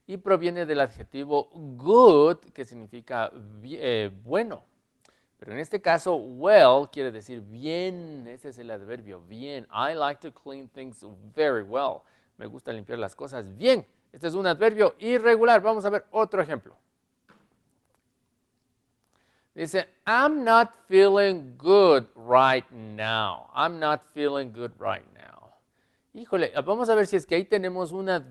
y proviene del adjetivo good, que significa eh, bueno. Pero en este caso, well quiere decir bien, ese es el adverbio, bien. I like to clean things very well. Me gusta limpiar las cosas bien. Este es un adverbio irregular. Vamos a ver otro ejemplo. Dice, I'm not feeling good right now. I'm not feeling good right now. Híjole, ah, vamos a ver si es que ahí tenemos un